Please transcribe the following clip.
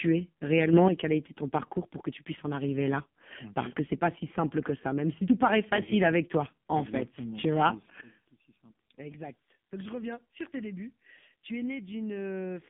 tu es réellement et quel a été ton parcours pour que tu puisses en arriver là. Mhm. Parce que c'est pas si simple que ça, même si tout paraît facile avec toi, en fait. Tu vois C'est pas tout si simple. Exact. Donc je reviens sur tes débuts. Tu es né d'une euh,